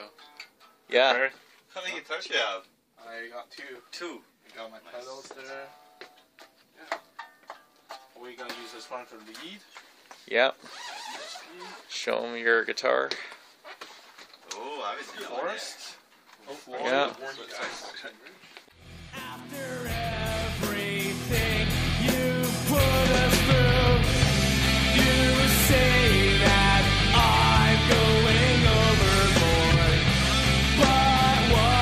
Yeah. Prepared. How many guitars you have? I got two. Two. I got my nice. pedals there. Yeah. we gonna use this one for lead. Yep. Show them your guitar. Oh, I was forest. Oh, forest. Yeah.